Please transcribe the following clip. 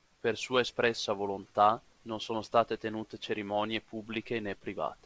Per sua espressa volontà non sono state tenute cerimonie pubbliche né private.